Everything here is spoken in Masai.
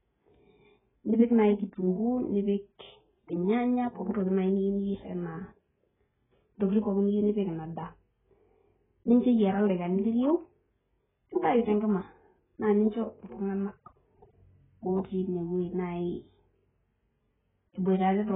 nipik naaji kitunguu nipik irnyanya pokitoki naaji niyieu niyierr enaa ntokiting pookin niyieu nipik ina daa nincho eyiara ildaikani liyieu nintai tenkima naa nincho iltung'anak otii inewueji naaji eboitare